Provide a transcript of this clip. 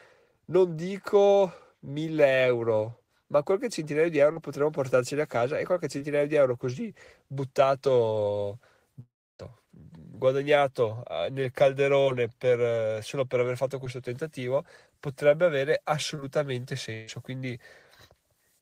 non dico 1000 euro, ma qualche centinaio di euro potremmo portarceli a casa e qualche centinaio di euro così buttato, buttato guadagnato eh, nel calderone per, solo per aver fatto questo tentativo, potrebbe avere assolutamente senso. Quindi